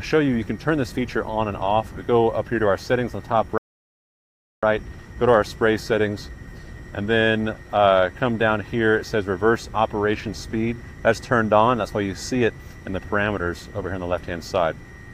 show you, you can turn this feature on and off. We go up here to our settings on the top right, go to our spray settings, and then uh, come down here, it says reverse operation speed. That's turned on, that's why you see it in the parameters over here on the left-hand side.